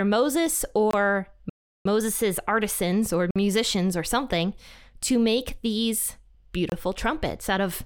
Moses or Moses's artisans or musicians or something, to make these beautiful trumpets out of